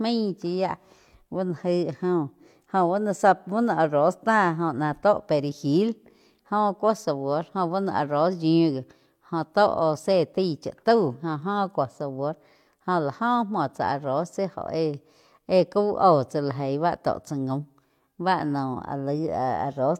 main chiá bú no gaí áh go, go buo no za arroz tá jo náh tó perejil óh cúo sabor jóh buo no arroz yiu gi óh tó óh zé taí cha tau jó óh cuo sabor jo la óh muo tsá arroz tsi óh éh he cau óh chá laig báh tóh cha gaum bá no áh laig arroz